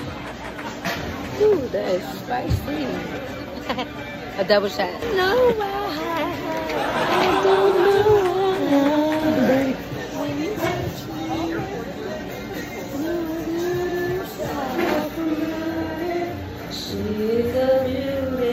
Ooh, that is spicy. a double shot. No, I, I don't know